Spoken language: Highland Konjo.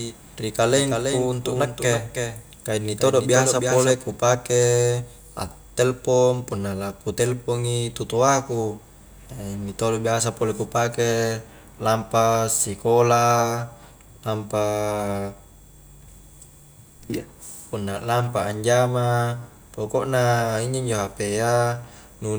ri kalengku untu' nakke ka inn todo' biasa pole' ku pake aktelpong punna laku telpongi tutoa ku inni todo biasa pole ku pake lampa sikola lampa punna lampa anjama, pokokna injo-njo hp a, nu